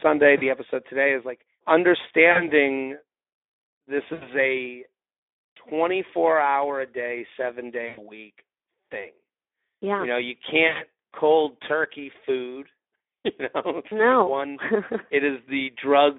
Sunday, the episode today is like understanding this a 24 hour a day, seven day week thing. Yeah. You know, you can't cold turkey food You know, no. one. it is the drug